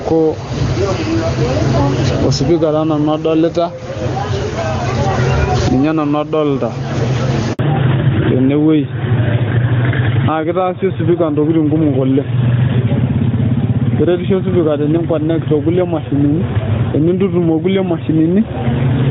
osipika taa nanu adolita, ninye nanu adolta teneweji, naa keitaasi osipika ntokitin kumok oleng, keretisho sipika teniinkonekt oonkule imashinini teniintutum ookule imashinini